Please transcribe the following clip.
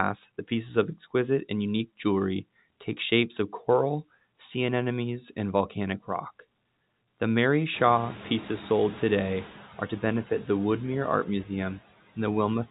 glass, the pieces of exquisite and unique jewelry take shapes of coral, sea anemones, and volcanic rock. The Mary Shaw pieces sold today are to benefit the Woodmere Art Museum and the Wilma